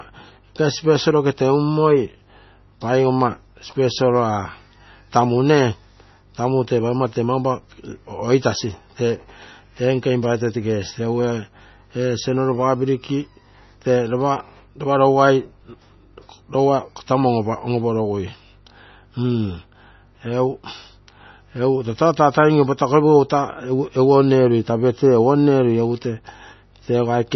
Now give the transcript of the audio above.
card teummoi, tee special tamu pougomma tee mau oitasi. Egu ee general public lopa rougai tamu on oporogui, egu tata taa time egu patakoipui tee tamu egu on erui, teego aike